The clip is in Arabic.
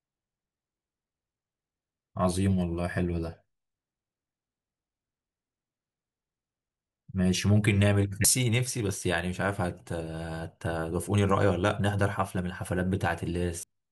عظيم والله حلو ده ماشي ممكن نعمل تاني نفسي نفسي بس يعني مش عارف هت هتوافقوني الرأي ولا لا نحضر حفلة من الحفلات بتاعة اللي هي الساحل